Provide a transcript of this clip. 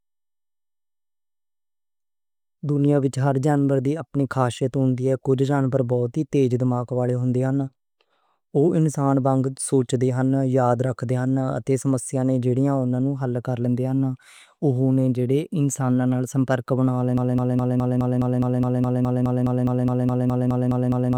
دنیا وچ ہر جانور دی اپنی خاصیت ہوندی ہے۔ کجھ جانور بہت تیز دماغ والے ہوندے ہن۔ او انسان وانگ سوچے وی ہن۔ یاد رکھدے ہن۔ تے سمسیاں نوں حل کر لیندے ہن۔ اوہنا اے، جنہاں انسان نال سمپرک بناؤ لیندے